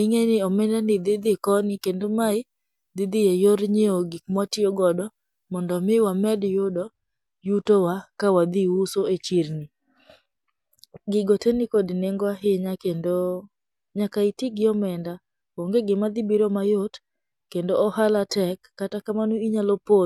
ming'eni omendani dhi dhi koni kendo mae dhi dhi e yor ng'ieo gik mwatiyogo mondo mi wamed yudo yutowa ka wadhi uso e chirni. Gigo te nitie kod nengo ahinya kendo nyaka iti gi omenda, onge gima dhi biro mayot, kendo ohala tek, kata kamano inyalo podho,